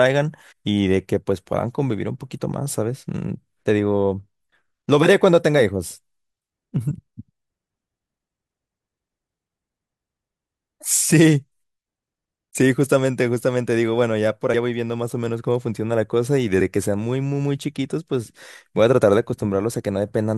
distraigan y de que pues puedan convivir un poquito más, ¿sabes? Mm, Te digo, lo veré cuando tenga hijos. Sí. Sí, justamente, justamente digo, bueno, ya por ya voy viendo más o menos cómo funciona la cosa y desde que sean muy, muy, muy chiquitos, pues voy a tratar de acostumbrarlos a que no dependan